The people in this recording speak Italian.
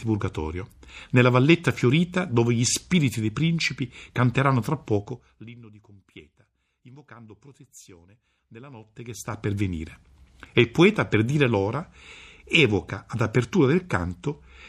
nell'antipurgatorio, nella valletta fiorita dove gli spiriti dei principi canteranno tra poco l'inno di Compieta, invocando protezione nella notte che sta per venire. E il poeta, per dire l'ora, evoca ad apertura del canto